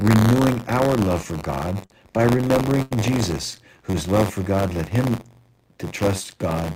renewing our love for God by remembering Jesus, whose love for God led him to trust God